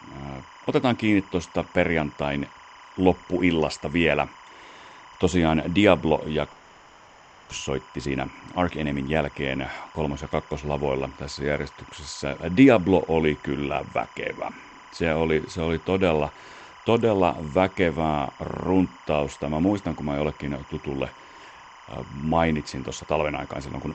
Otetaan kiinni tuosta perjantain loppuillasta vielä. Tosiaan Diablo ja Hughes soitti siinä Ark Enemin jälkeen kolmos- ja kakkoslavoilla tässä järjestyksessä. Diablo oli kyllä väkevä. Se oli, se oli todella todella väkevää runttausta. Mä muistan, kun mä jollekin tutulle äh, mainitsin tuossa talven aikaan silloin, kun